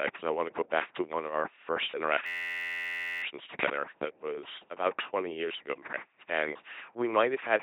because I want to go back to one of our first interactions together that was about 20 years ago, Mary. And we might have had